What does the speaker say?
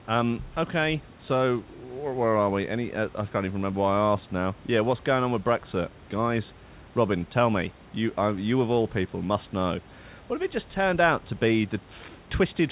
Um, okay, so where are we? Any? Uh, I can't even remember why I asked now. Yeah, what's going on with Brexit, guys? Robin, tell me. You, uh, you of all people, must know. What if it just turned out to be the f- twisted,